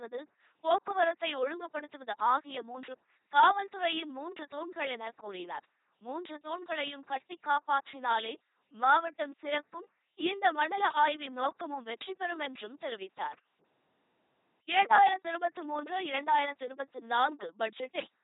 செய்வது போக்குவரத்தை ஒழுங்குபடுத்துவது ஆகிய மூன்றும் காவல்துறையின் மூன்று தூண்கள் என கூறினார் மூன்று தூண்களையும் கட்டி காப்பாற்றினாலே மாவட்டம் சிறக்கும் இந்த மண்டல ஆய்வின் நோக்கமும் வெற்றி பெறும் என்றும் தெரிவித்தார் இரண்டாயிரத்து இருபத்தி மூன்று இரண்டாயிரத்து இருபத்தி நான்கு பட்ஜெட்டில்